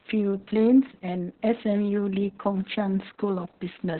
Plains and S M U Lee Kong Chian School of Business